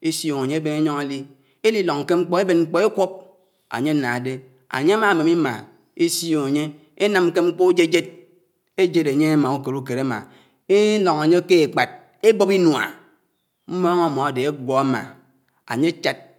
ésiòñò ányé ébén éyóñ élí, élílóñ ké mkpó ébén mkpó ékwób, ányé ánádé, ányé ámá ámém ímá, ésiò ányé énám ké mkpó ùjejed, éjéd ányé émá ùkédùkéd émá, elóñ ányé k’ékpád ébób ínuá, mmoñ ámódé ágwó ámá ányé áchád.